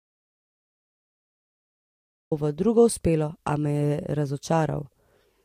bo v drugo uspelo, a me je razočaral.